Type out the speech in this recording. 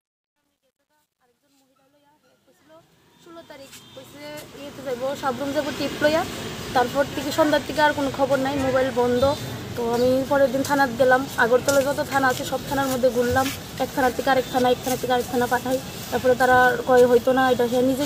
স্বামী গেছে গা আরেকজন মহিলা লইয়া কইছিল ষোলো তারিখ কইছে ইয়েতে যাইব সাবরুম যাবো টিপ লইয়া তারপর থেকে সন্ধ্যার থেকে আর কোনো খবর নাই মোবাইল বন্ধ তো আমি পরের দিন থানার গেলাম আগরতলা যত থানা আছে সব থানার মধ্যে ঘুরলাম এক থানার থেকে আরেক থানা এক থানার থেকে আরেক থানা পাঠাই তারপরে তারা কয় হইতো না এটা হ্যাঁ নিজের